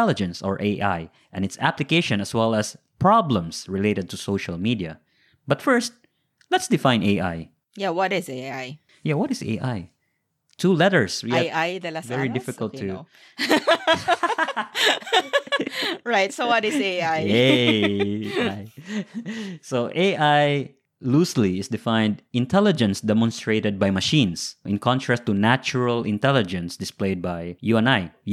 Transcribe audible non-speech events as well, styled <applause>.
intelligence, or AI, and its application as well as problems related to social media. But first, let's define AI. Yeah, what is AI? Yeah, what is AI? Two letters. AI de las Very alas? difficult okay, to. No. <laughs> right, so what is AI? <laughs> Yay! AI. so, AI loosely is defined intelligence demonstrated by machines, in contrast to natural intelligence displayed by you and I,